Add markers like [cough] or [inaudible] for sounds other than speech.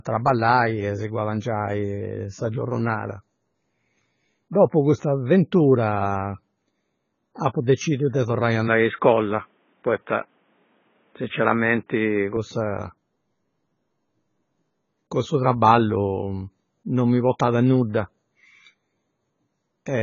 traballai e a si guadangiai sa giornada. Dopu cust'avventura apu decidiu de torrai andai a iscola, poita sinceramenti [hesitation] cussu traballu non mi portat a nudda